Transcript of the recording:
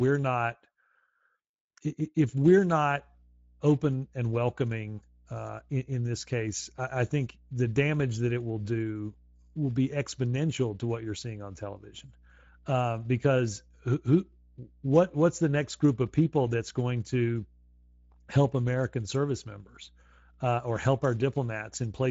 we're not if we're not open and welcoming uh, in, in, this case, I, I think the damage that it will do will be exponential to what you're seeing on television. Uh, because who, who, what what's the next group of people that's going to help American service members uh, or help our diplomats in